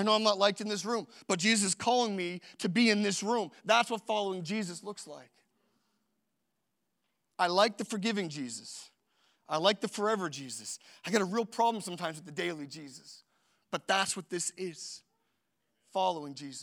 know I'm not liked in this room, but Jesus is calling me to be in this room. That's what following Jesus looks like. I like the forgiving Jesus. I like the forever Jesus. I got a real problem sometimes with the daily Jesus. But that's what this is following